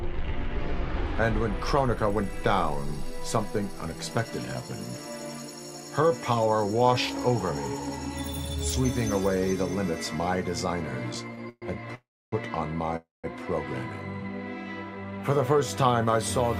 And when Kronika went down, something unexpected happened. Her power washed over me, sweeping away the limits my designers put on my programming. For the first time, I saw the